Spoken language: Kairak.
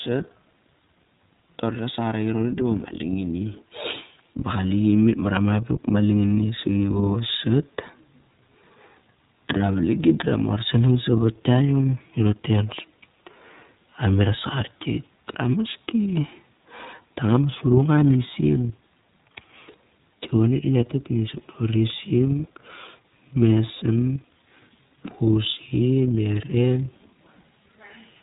vasat. Tori rasangar aqi roqori diva ma langini saqi ba vasat dara valang gi da ramu asnang savat kiayom iroqote ram me rasangar kiekt. Ramaski. Tanga ma surunga ma ising. Marangia tet bangi sut navat e ising, mesan, pusi, meren.